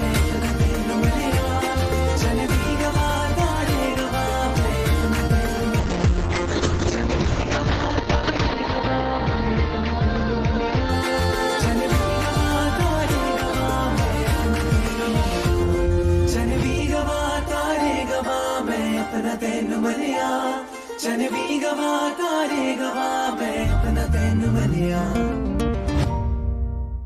अपना तेन मनिया चन भी गवा तारे गवा मैं अपना तेन मनिया